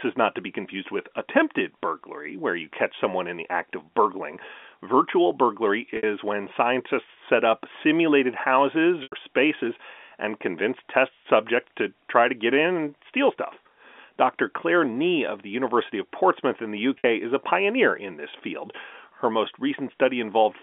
is not to be confused with attempted burglary, where you catch someone in the act of burgling. Virtual burglary is when scientists set up simulated houses or spaces and convince test subjects to try to get in and steal stuff. Dr. Claire Nee of the University of Portsmouth in the UK is a pioneer in this field. Her most recent study involved